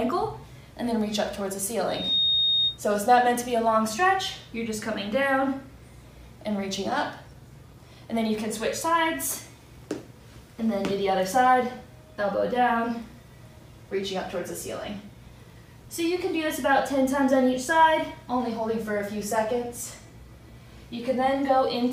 ankle and then reach up towards the ceiling. So it's not meant to be a long stretch. You're just coming down and reaching up. And then you can switch sides and then do the other side, elbow down, reaching up towards the ceiling. So you can do this about 10 times on each side, only holding for a few seconds. You can then go